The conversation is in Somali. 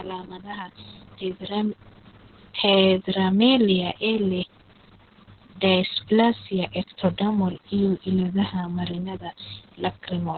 calaamadaha Tetraamelia ee leh dysplasia ectodermal iyo cilladaha marinnada lacrimal?